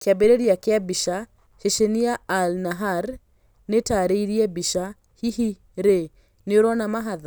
Kĩambĩrĩria kĩa mbica, Ceceni ya AI-NAHAR, nĩtarĩirie mbica, hihi rĩ nĩũrona mahatha